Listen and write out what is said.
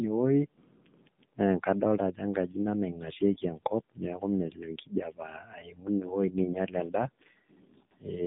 enewuei naa kadolta ajo enkaji ina naing'atieki enko neeku melo enkijapa aimu inewuei niinyial endaa ee